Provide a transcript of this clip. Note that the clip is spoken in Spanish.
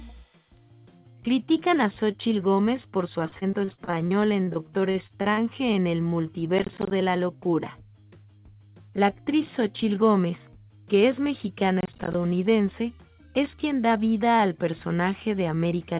Critican a Xochil Gómez por su acento español en Doctor Strange en el multiverso de la locura. La actriz Xochil Gómez, que es mexicana estadounidense, es quien da vida al personaje de América